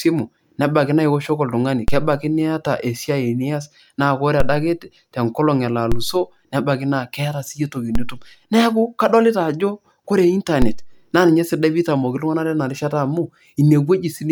esimu nebaiki naa iwoshoki oltungani .kebaiki niata esiaai nias , naa ore adake elo enkolong alusoo nebaiki naa keeta sii entoki siiyie entoki nitum .niaku kadoliata ajo ore inernet naa kesidai tenitamoki iltunganak amu inewueji sininye